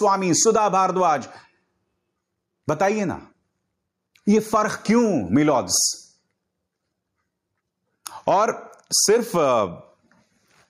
स्वामी सुधा भारद्वाज बताइए ना ये फर्क क्यों मिलोद्स और सिर्फ